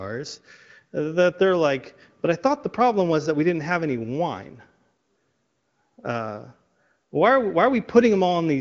jars, uh, that they're like, but I thought the problem was that we didn't have any wine. Uh, why, are, why are we putting them all in these